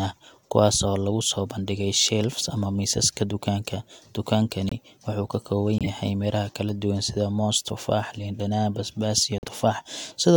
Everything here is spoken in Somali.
ah, kuwaas oo lagu soo bandhigay shelves ama miisaska dukaanka. Dukaankani wuxuu ka kooban yahay miraha kala duwan sida moos, tufaax, liin dhanaan, basbaas, iyo tufaax. Sidoo